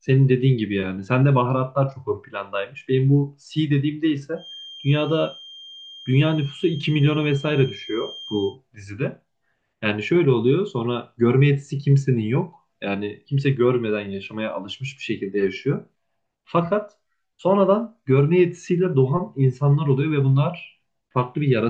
senin dediğin gibi yani. Sende baharatlar çok ön plandaymış. Benim bu C dediğimde ise dünyada dünya nüfusu 2 milyona vesaire düşüyor bu dizide. Yani şöyle oluyor sonra görme yetisi kimsenin yok. Yani kimse görmeden yaşamaya alışmış bir şekilde yaşıyor. Fakat sonradan görme yetisiyle doğan insanlar oluyor ve bunlar farklı bir yaratık